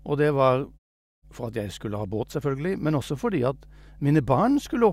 Og det var for at jeg skulle ha båt, selvfølgelig, men også fordi at mine barn skulle